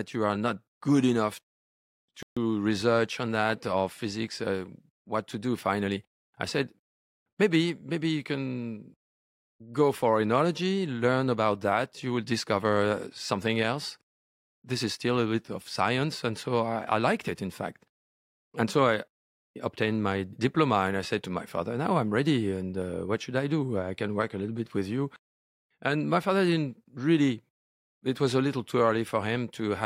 but you are not good enough to do research on that or physics, uh, what to do finally. I said, maybe, maybe you can go for enology, learn about that. You will discover something else this is still a bit of science. And so I, I liked it, in fact. And so I obtained my diploma and I said to my father, now I'm ready. And uh, what should I do? I can work a little bit with you. And my father didn't really, it was a little too early for him to have